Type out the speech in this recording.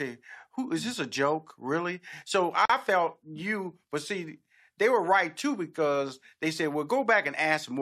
Okay, who is this a joke? Really? So I felt you, but see, they were right too because they said, well, go back and ask more